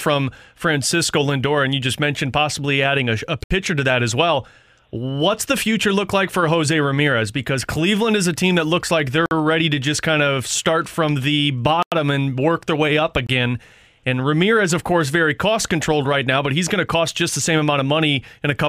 from Francisco Lindor, and you just mentioned possibly adding a, a pitcher to that as well, what's the future look like for Jose Ramirez? Because Cleveland is a team that looks like they're ready to just kind of start from the bottom and work their way up again. And Ramirez, of course, very cost controlled right now, but he's going to cost just the same amount of money in a couple